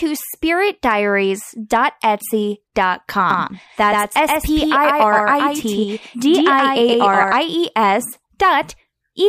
spiritdiaries.etsy.com. That's S P I R I T D I A R I E S dot E